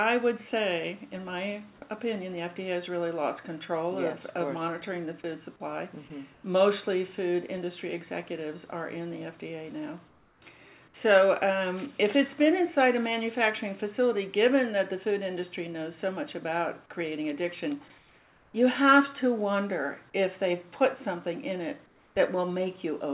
I would say, in my opinion, the FDA has really lost control yes, of, of, of, monitoring the food supply. Mm-hmm. Mostly food industry executives are in the FDA now. So, um, if it's been inside a manufacturing facility, given that the food industry knows so much about creating addiction, you have to wonder if they've put something in it that will make you